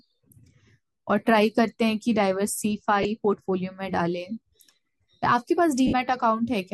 और ट्राई करते हैं कि डाइवर्सिफाई पोर्टफोलियो में डालें आपके पास डीमैट अकाउंट है